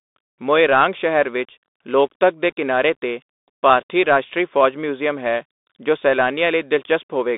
ਮੋਇਰਾਂਗ ਸ਼ਹਿਰ ਵਿੱਚ ਲੋਕਤਕ ਦੇ ਕਿਨਾਰੇ 'ਤੇ ਭਾਰਤੀ ਰਾਸ਼ਟਰੀ ਫੌਜ ਮਿਊਜ਼ੀਅਮ ਹੈ ਜੋ ਸੈਲਾਨੀਆਂ ਲਈ ਦਿਲਚਸਪ ਹੋਵੇਗਾ।